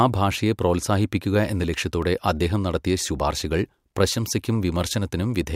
ആ ഭാഷയെ പ്രോത്സാഹിപ്പിക്കുക എന്ന ലക്ഷ്യത്തോടെ അദ്ദേഹം നടത്തിയ ശുപാർശകൾ പ്രശംസയ്ക്കും വിമർശനത്തിനും